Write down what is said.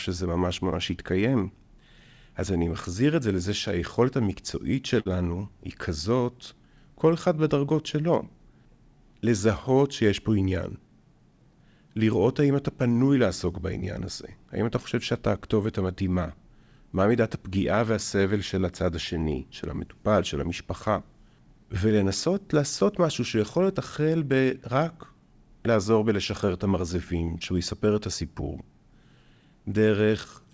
שזה ממש ממש התקיים. אז אני מחזיר את זה לזה שהיכולת המקצועית שלנו היא כזאת, כל אחד בדרגות שלו. לזהות שיש פה עניין. לראות האם אתה פנוי לעסוק בעניין הזה, האם אתה חושב שאתה הכתובת המתאימה. מה מידת הפגיעה והסבל של הצד השני, של המטופל, של המשפחה, ולנסות לעשות משהו שיכול להיות החל ברק לעזור בלשחרר את המרזבים, שהוא יספר את הסיפור, דרך